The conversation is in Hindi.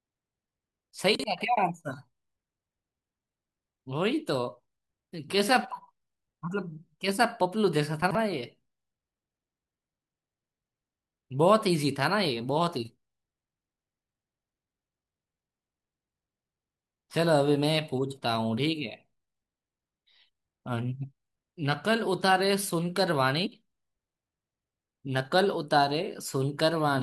सही था क्या आंसर वही तो कैसा मतलब कैसा पपलू जैसा था ना ये बहुत इजी था ना ये बहुत ही चलो अभी मैं पूछता हूँ ठीक है अ, नकल उतारे सुनकर वाणी नकल उतारे सुनकर वाणी